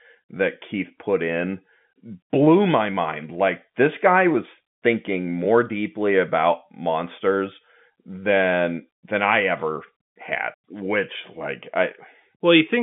that Keith put in blew my mind. Like this guy was thinking more deeply about monsters than than I ever had, which like I well, he thinks